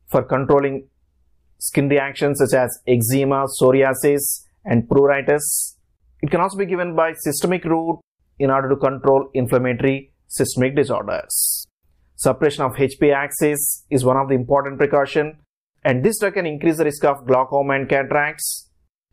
for controlling skin reactions such as eczema, psoriasis and pruritus. It can also be given by systemic route in order to control inflammatory systemic disorders. Suppression of HPA axis is one of the important precaution and this drug can increase the risk of glaucoma and cataracts